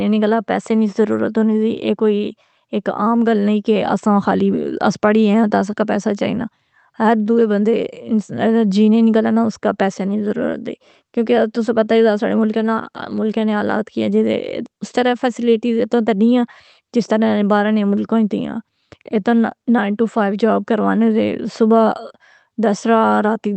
نی کلا پیسے نی ضرورت ہونی زی۔ اے کوئی اک آم گل نی کہ اساں خالی اسا پڑھی گیاں تہ اسا کا پیسہ چائنا۔ ہر دوے بندے جینے نی کلاں نہ اسکی پیسے نی ضرورت دے۔ کیونکہ تساں پتہ ای دا ساڑے ملک نے حالات کیاں جے دے، جس طرح فیسلیٹیز اتھے تہ نی آں۔ جس طرح باہرا نہ ملکاں ای تھیاں۔ اے تاں نائن ٹو فائیو جاب کروانے دے، صبح دس رہا راتی